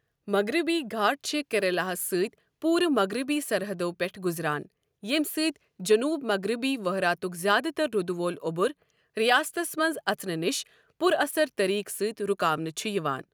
مغربی گھاٹ چھِ کیریلا ہَس سۭتۍ پورٕ مغربی سرحدو پٮ۪ٹھ گزران ییٚمہ سۭتۍ جنوب مغربی وَہراتک زیادٕ تر روٗدٕ وول اوٚبر ریاستس منٛز اژنہٕ نِش پُر اثر طریقہٕ سۭتۍ رُکاونہ چھُ یِوان۔